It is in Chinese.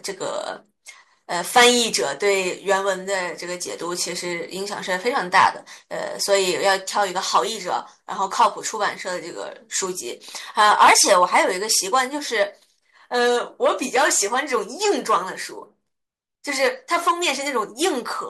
这个呃翻译者对原文的这个解读其实影响是非常大的，呃，所以要挑一个好译者，然后靠谱出版社的这个书籍，啊、呃，而且我还有一个习惯就是，呃，我比较喜欢这种硬装的书，就是它封面是那种硬壳。